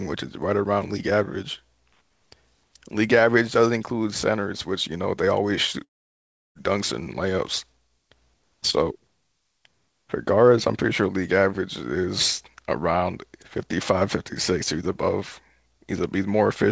which is right around league average. League average does include centers, which, you know, they always shoot, dunks and layups. So For guards, I'm pretty sure league average is around 55, 56. He's above, either be more efficient